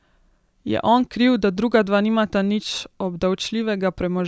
Je on kriv, da druga dva nimata nič obdavčljivega